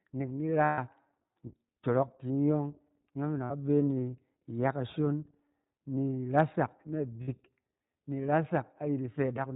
nɛk ni i ra nkyɔrɔk ti iyɔng, iyɔng fi i da ka bɛ ni iya kashon, ni irasak nabik, ni irasak ayɛt ifɛ adakunom.